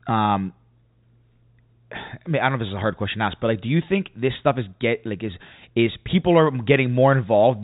Um, I mean, I don't know if this is a hard question to ask, but like, do you think this stuff is get like is is people are getting more involved